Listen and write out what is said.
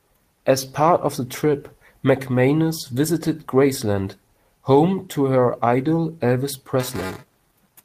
As part of the trip, McManus visited Graceland, home to her idol Elvis Presley.